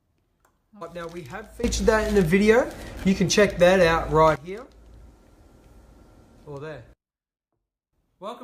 But now we have featured that in a video. You can check that out right here or there. Welcome